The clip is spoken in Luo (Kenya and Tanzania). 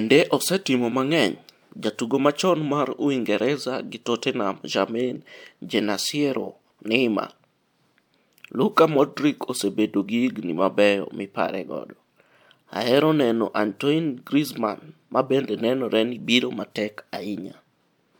Bende ose timo mang'eny' Jatugo machon mar Uingereza gi Tottenham Jermaine Jenasyiero Neymar "Luka Modric ose bedo gi higni mabeyo mipare goto ahero neno Antoine Griezmann, mabende nenore ni biro matek ahinya